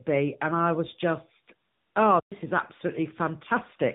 Whitby, and I was just, oh, this is absolutely fantastic.